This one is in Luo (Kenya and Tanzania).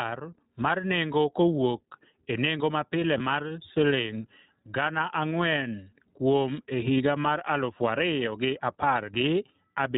mar nengo kowuok e nengo mapile mar shiling gana ang'wen kuom e higa mar alufu ariyo gi apar gi